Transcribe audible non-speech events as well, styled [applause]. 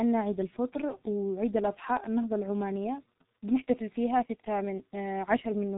عيد الفطر وعيد الأضحي النهضة العمانية بنحتفل فيها في الثامن [hesitation] عشر من